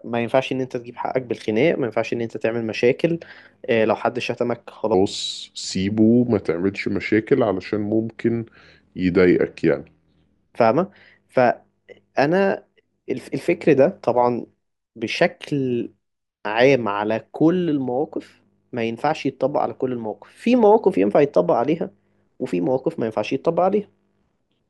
ما ينفعش ان انت تجيب حقك بالخناق ما ينفعش ان انت تعمل مشاكل آه لو حد شتمك خلاص سيبه ما تعملش مشاكل علشان ممكن يضايقك يعني فاهمة فانا الف... الفكر ده طبعا بشكل عام على كل المواقف ما ينفعش يتطبق على كل المواقف في مواقف ينفع يتطبق عليها وفي مواقف ما ينفعش يتطبق عليها